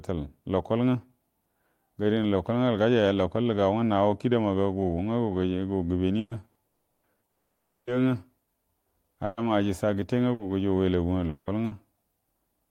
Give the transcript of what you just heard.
gətal lekol ngwə gari ngwə gari ngwə lekol ngwə gal gajay gaynə gərə gaunə, ga gu ngwə gu gəbəni ngəw ngwə alama aji sa gətə ngwə gu gujugu welaguwa lekol ngwə